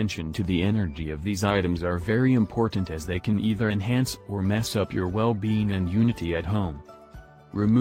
attention to the energy of these items are very important as they can either enhance or mess up your well-being and unity at home. Remove